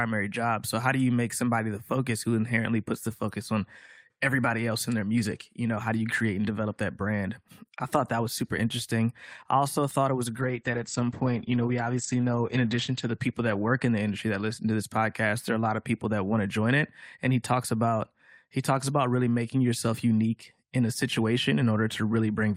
primary job. So how do you make somebody the focus who inherently puts the focus on everybody else in their music. You know, how do you create and develop that brand? I thought that was super interesting. I also thought it was great that at some point, you know, we obviously know in addition to the people that work in the industry that listen to this podcast, there are a lot of people that want to join it. And he talks about he talks about really making yourself unique in a situation in order to really bring